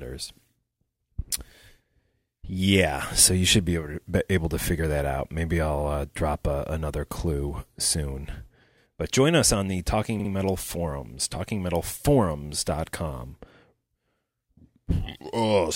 letters. Yeah, so you should be able to figure that out. Maybe I'll uh, drop a, uh, another clue soon. But join us on the Talking Metal forums, talkingmetalforums.com. Oh,